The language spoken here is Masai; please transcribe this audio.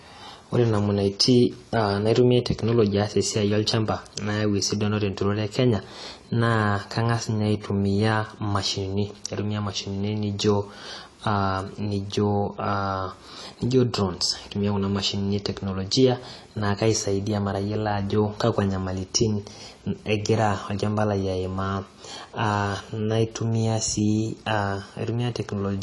Ore namunaiti naitumia technology aas esiai tolosho le Kenya naa kangas ninye aitunia mashinini naijo drawns kaitumia kuna mashinini nakaaisaidia matayiolo ajo kakwa nyamalitin egira olchamba lai aitumia naitumia teknolojia